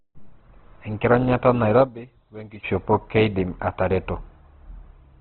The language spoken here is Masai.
Enkironyata nairobi wenkishopo keidim atareto.